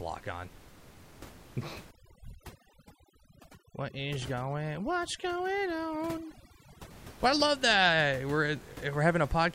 lock on? what is going? What's going on? But I love that we're we're having a podcast